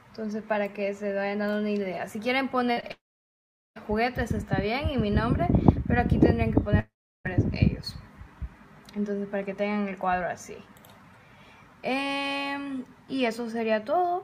Entonces, para que se vayan dando una idea. Si quieren poner juguetes, está bien, y mi nombre, pero aquí tendrían que poner nombres ellos. Entonces para que tengan el cuadro así. Em, y eso sería todo